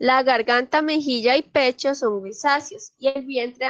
La garganta, mejilla y pecho son grisáceos y el vientre